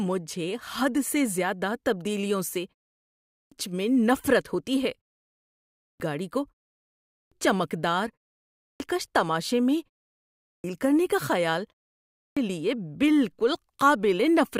مجھے حد سے زیادہ تبدیلیوں سے سچ میں نفرت ہوتی ہے۔ گاڑی کو چمکدار، دلکش تماشے میں کرنے کا خیال لیے بالکل قابل نفرت